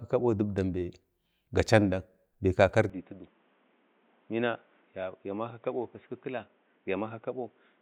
dibdam bai ga chandak be kaka irditu du bina yamaka kabo kaski kila yamaka kabo